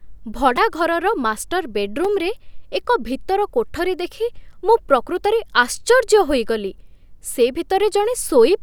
ଭଡ଼ା ଘରର ମାଷ୍ଟର୍ ବେଡ୍‌ରୁମ୍‌ରେ ଏକ ଭିତର କୋଠରୀ ଦେଖି ମୁଁ ପ୍ରକୃତରେ ଆଶ୍ଚର୍ଯ୍ୟ ହୋଇଗଲି, ସେ ଭିତରେ ଜଣେ